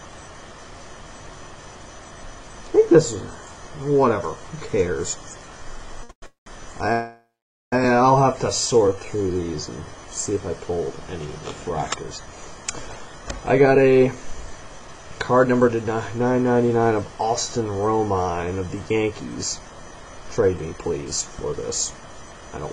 I think this is... whatever. Who cares? I, I'll have to sort through these and see if I pulled any refractors. I got a card number to 999 of Austin Romine of the Yankees. Trade me, please, for this. I don't